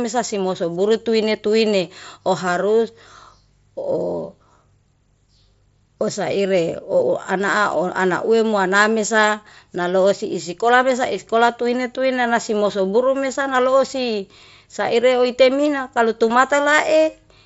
mesa, si moso buru tuwini-tuwini o harus o saire. O ana o ana ue muana mesa naloo isikola mesa, isikola tuwini-tuwini nasimoso buru mesa naloo si saire oitemina. Kalu tumata lae